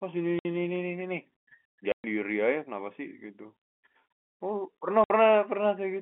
oh sini ini ini ini ini jangan diri aja kenapa sih gitu Oh, pernah, pernah, pernah saya